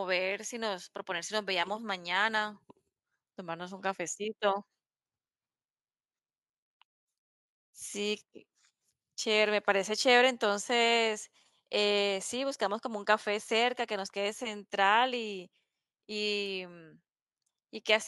ver si nos, proponer si nos veíamos mañana, tomarnos un cafecito. Sí, qué chévere, me parece chévere. Entonces, eh, sí, buscamos como un café cerca que nos quede central y, y, mm, ¿y qué